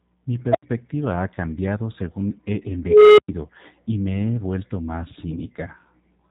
Mi perspectiva ha cambiado según he envejecido y me he vuelto más cínica.